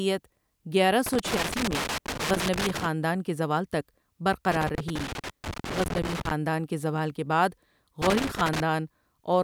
گیارہ سو چھیاسی میں غزنوی خاندان کے زوال تک برقرار رہی غزنوی خاندان کے زوال کے بعد غوری خاندان اور